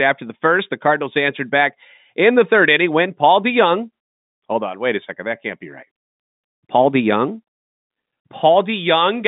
after the first. The Cardinals answered back in the third inning when Paul DeJong. Hold on, wait a second. That can't be right. Paul DeJong? Paul DeJong